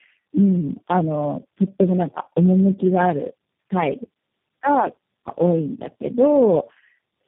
うん、あの、とってもなんか趣があるタイルが多いんだけど、